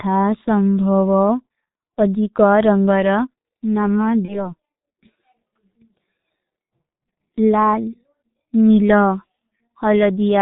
ସଂଭଵ ପଦିକା ରଂଗର ନମା ଲାଲ, ନୀଲ, ହଲଦିଯା,